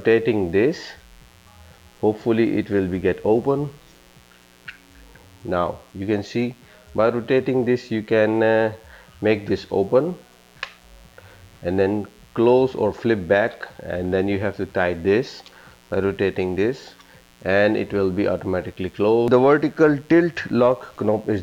rotating this hopefully it will be get open now you can see by rotating this you can uh, make this open and then close or flip back and then you have to tie this by rotating this and it will be automatically closed the vertical tilt lock knob is